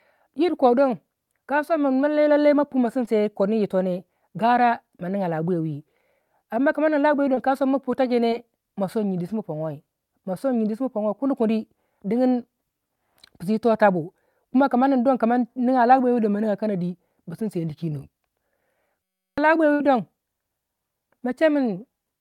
yir koh don ka sonu mun lele pun ma pu ma sissei koni yitah ne maningo labuya koma son ma pu tayu yone ma son nyindi su ma ponguwei pusu yitoh tabu kama ninga labuya wi don maninga hanadi bu sindi sendiq kinon labuya wi don ma chemun